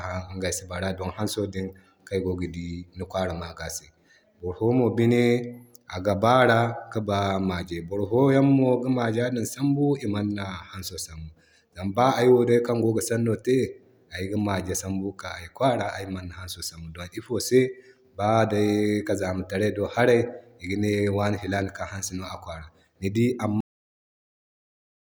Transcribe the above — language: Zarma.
haan igaysi baara din hanso kan igogi di ni kwara maga din se. Boro foyan mo binde aga bara ki baa mage. Boro foyaŋ mo iga mage sambu imanna hanso din sambu. Zama ba ay wo kan gogi sanno te ayga mage sambu kika ay kwara aymana hanso sambu don ifo se baday kazamatarey do haray iga ne wane filana kan hansi no a kwara. Ni dii amma